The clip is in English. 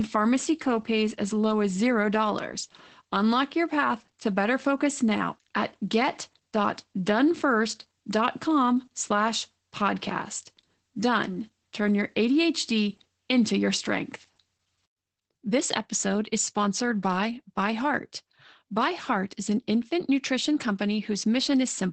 and pharmacy copays as low as $0. Unlock your path to better focus now at Get www.donefirst.com slash podcast. Done. Turn your ADHD into your strength. This episode is sponsored by ByHeart. By Heart is an infant nutrition company whose mission is